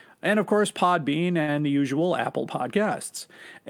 and of course Podbean and the usual Apple podcasts.